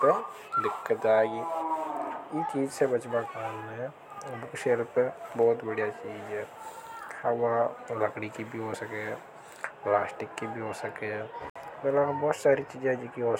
पर दिक्कत आगी। यह चीज से बचबा करना है। बुक्सेल्फ पर बहुत बढया चीज है। वा लकड़ी की भी हो सके। एलास्टिक की भी हो सके। बहुत सारी की हो